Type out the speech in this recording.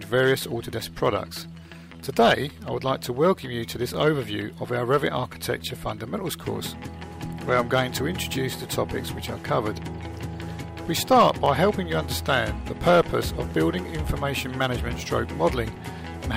various Autodesk products. Today I would like to welcome you to this overview of our Revit Architecture Fundamentals course where I'm going to introduce the topics which are covered. We start by helping you understand the purpose of building information management stroke modelling and